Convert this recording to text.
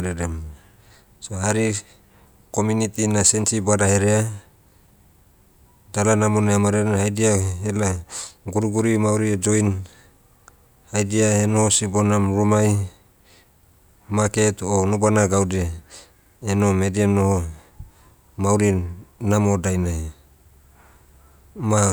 marerem. So hari community na sensi badaherea, dala namona mare haidia ela, guriguri mauri join, haidia enoho sibonam rumai, maket o unubana gaudia, enom edia noho, mauri namo dainai. Maoro.